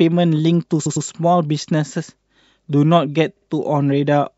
payments linked to small business do not get on the radar